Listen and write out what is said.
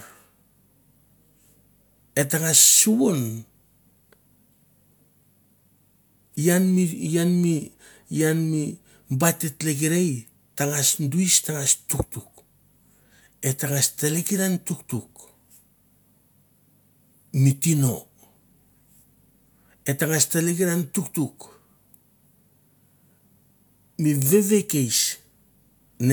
et tangas suvan ian mi ian mi ian mi ba ti tlekeri tiangos tuk tuk et tangas telekeran tuktuk mi tino, et tangas telekeran tuktuk mi vevekais ne